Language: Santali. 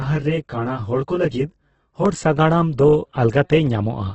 ᱥᱟᱦᱟᱨ ᱨᱮ ᱠᱟᱸᱬᱟ ᱦᱚᱲᱠᱚ ᱞᱟᱹᱜᱤᱫ ᱦᱚᱲ ᱥᱟᱜᱟᱲᱚᱢ ᱫᱚ ᱟᱞᱜᱟᱛᱮ ᱧᱟᱢᱚᱜᱼᱟ ᱾